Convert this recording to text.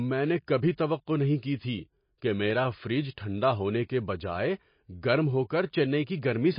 میں نے کبھی توقع نہیں کی تھی کہ میرا فریج ٹھنڈا ہونے کے بجائے گرم ہو کر چنئی کی گرمی سے